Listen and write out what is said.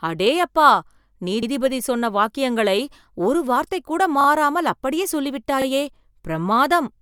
அடேயப்பா! நீதிபதி சொன்ன வாக்கியங்களை ஒரு வார்த்தைக்கூட மாறாமல் அப்படியே சொல்லிவிட்டாயே.. பிரம்மாதம்!